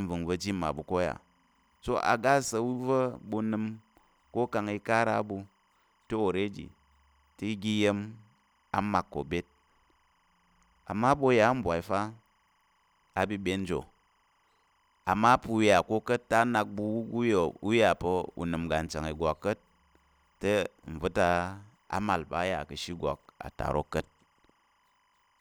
nva̱ngva̱ ji mmaɓu ko ta yà, so oga asa̱l- wu va̱ ɓu nəm ko kang i kara á ɓu te already oga iya̱m a mak ko byet, amma ɓu ya ká̱ mbwai fa, abyebyen njiwo amma pa̱ u yà ko ka̱t, te a nak ɓu u ga pa̱ unəm ga nchang ìgwak ka̱t, te nva̱ ta á- amal pa̱ a yà ka̱ ashe ìgwak atarok ka̱t,